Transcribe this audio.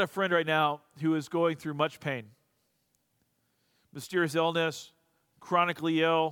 a friend right now who is going through much pain mysterious illness, chronically ill